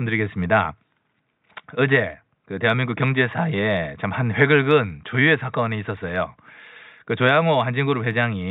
말씀드리겠습니다. 어제, 그 대한민국 경제사에 참 한 획을근 조유의 사건이 있었어요. 그 조양호 한진그룹 회장이